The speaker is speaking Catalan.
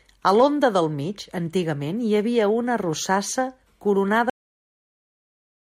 A l'onda del mig, antigament hi havia una rosassa coronada